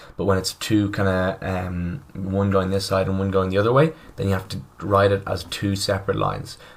but when it's two kind of um, one going this side and one going the other way, then you have to write it as two separate lines.